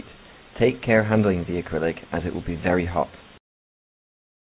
Take care handling the acrylic as it will be very hot.